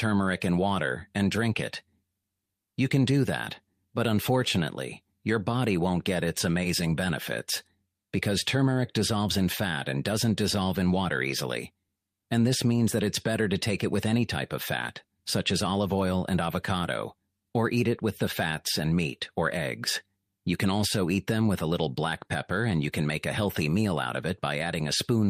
turmeric in water and drink it. You can do that, but unfortunately, your body won't get its amazing benefits because turmeric dissolves in fat and doesn't dissolve in water easily. And this means that it's better to take it with any type of fat, such as olive oil and avocado, or eat it with the fats and meat or eggs. You can also eat them with a little black pepper, and you can make a healthy meal out of it by adding a spoonful